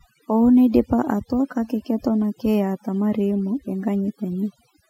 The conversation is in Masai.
Hoo neidipa atwa, kake keton ake etaa marehemu enkanyit enye'.